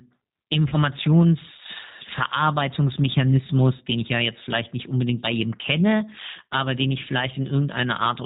Informationsverarbeitungsmechanismus, den ich ja jetzt vielleicht nicht unbedingt bei jedem kenne, aber den ich vielleicht in irgendeiner Art